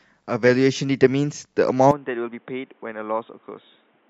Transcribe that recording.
a valuation determines the amount that will be paid when a loss occurs